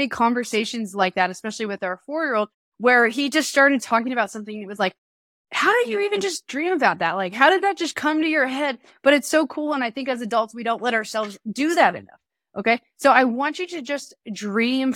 conversations like that, especially with our four year old, where he just started talking about something that was like, how did you even just dream about that? Like, how did that just come to your head? But it's so cool. And I think as adults, we don't let ourselves do that enough. Okay. So I want you to just dream